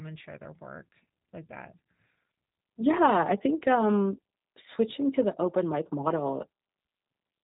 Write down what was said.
and share their work like that. Yeah, I think um, switching to the open mic model